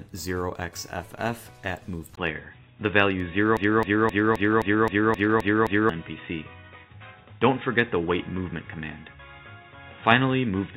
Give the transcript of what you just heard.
0xff at move player. The value 0xff an NPC. Don't forget the wait movement command. Finally, move